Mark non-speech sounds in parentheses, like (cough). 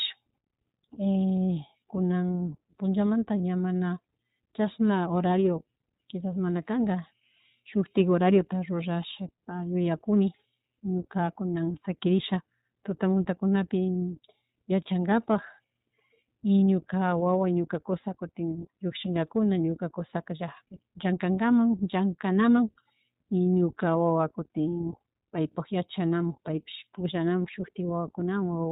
paypuk juguete o paypuk librokuta rikun (noise) asin, ña nin yaku, kutin mikunamun.